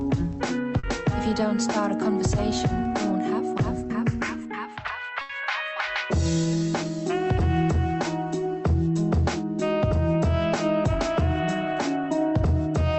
you don't start a conversation, you won't have one. Have, have, have,